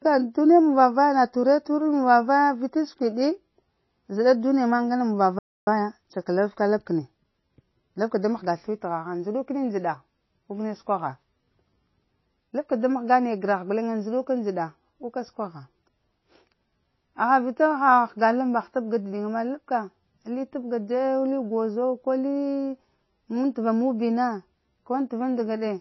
Ta duniya mun-va-vana ture-turəl mun-va-vaya, vita sikwiɗi zəɗa duniya mak ŋgane muŋ va vaya, cakala vaf ka labkəna labka da mahga sliwitəgh ha ndzuɗikini ndzəɗa gu kəni səkwagha, lab kəni da mahga naya gragh guleŋ ndzuɗi kini ndzəda, gu ka səkwagha wa ha vita haha həga lamb mbagh tab ga diɗiŋa ma labka li tabga dze li gooz, li ŋ təva mubi na, ko ŋ t'va ndaga ɗe